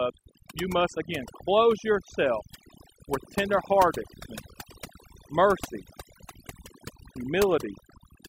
loves, you must again close yourself with tenderheartedness mercy, humility,